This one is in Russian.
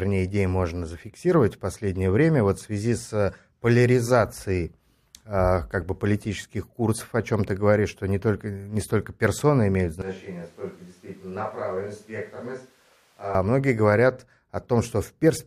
вернее, идеи можно зафиксировать в последнее время, вот в связи с поляризацией Э, как бы политических курсов, о чем ты говоришь, что не, только, не столько персоны имеют значение, сколько действительно направленность, векторность. А многие говорят о том, что в